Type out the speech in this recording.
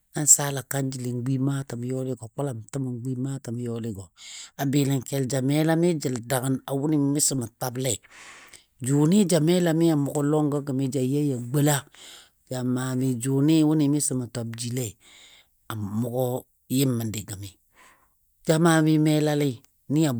nan sala kanjəli n gwi maatəm yɔligo kulam təmə gwi maatəm yoligo. A bɨləngkel ja melami jəl dangən a wʊnɨ miso mə twable jʊnɨ ja melami a mʊgo lɔgɔgəmi ja yai a gola ja maa mi jʊnɨ wʊnɨ miso mə twab jile a mʊgo yɨm məndi gəmi. Ja maa mi melali ni a